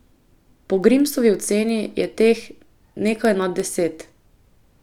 Po Grimsovi oceni je teh nekaj nad deset.